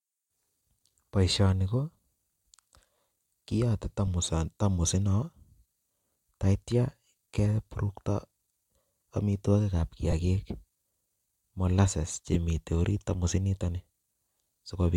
Boishoni ko kiyate um tamosit noo, tatyaa, kepurukto amitwogik kab kiyagik, molasses, che mitei orit tamosit nitoni, sikobit